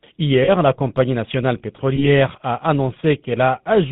Hier, la compagnie nationale pétrolière a annoncé qu'elle a ajusté